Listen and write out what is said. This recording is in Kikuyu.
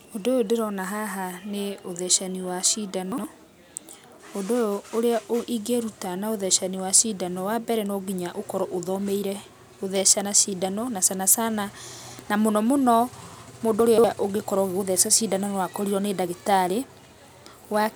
Ũndũ ũyũ ndĩrona haha nĩ ũthecani wa cindano, ũndũ ũyũ ũrĩa ingĩruta na ũthecani wa cindano. Wa mbere no nginya ũkorwo ũthomeire gũthecana cindano na sana sana, na mũno muno mũndũ ũrĩa ũngĩkorwo agĩgũtheca cindano no akorirwo nĩ ndagĩtarĩ. Wa